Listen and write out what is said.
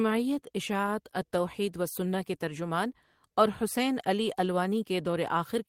جمعیت اشاعت التوحیدوالسنہ کے ترجمان، اورحسین علی الوانی کے دورآخر